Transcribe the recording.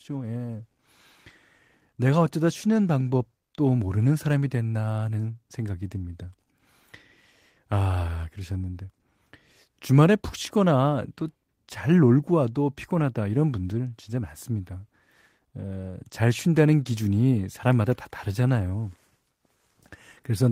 싶죠. 예. 내가 어쩌다 쉬는 방법도 모르는 사람이 됐나 하는 생각이 듭니다. 아, 그러셨는데. 주말에 푹 쉬거나 또 잘 놀고 와도 피곤하다 이런 분들 진짜 많습니다. 에, 어, 잘 쉰다는 기준이 사람마다 다 다르잖아요. 그래서